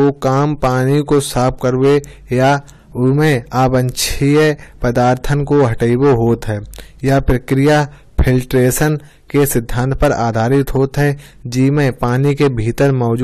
को काम पानी को साफ़ करने। या उसमें अनावश्यक पदार्थों को हटाने के लिए होता है। यह प्रक्रिया फ़िल्ट्रेशन के सिद्धांत पर आधारित होती है। जिसमें पानी के भीतर मौजूद